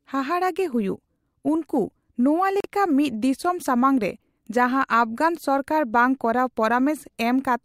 ᱦᱟᱦᱟᱸᱜᱮ ᱦᱩᱭᱩᱜ, ᱩᱱᱠᱩ ᱱᱚᱣᱟᱞᱮᱠᱟ ᱢᱤᱫ ᱫᱤᱥᱚᱢ ᱥᱟᱢᱟᱝ ᱨᱮ ᱡᱟᱦᱟᱸ ᱟᱯᱷᱜᱟᱱ ᱥᱚᱨᱠᱟᱨ ᱵᱟᱝ ᱠᱚᱨᱟᱣ ᱯᱚᱨᱟᱢᱮᱥ ᱮᱢ